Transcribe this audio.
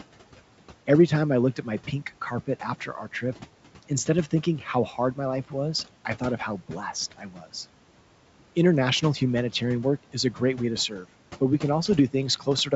Every time I looked at my pink carpet after our trip, instead of thinking how hard my life was, I thought of how blessed I was. International humanitarian work is a great way to serve, but we can also do things closer to